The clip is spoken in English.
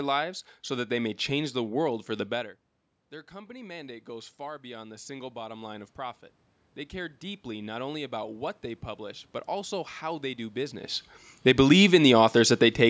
lives so that they may change the world for the better. Their company mandate goes far beyond the single bottom line of profit. They care deeply not only about what they publish, but also how they do business. They believe in the authors that they take